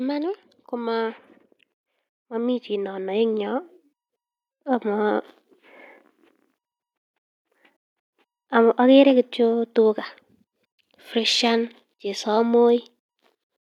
yoto mami chi nemuch anai akere kityo tuga freshian chenoyo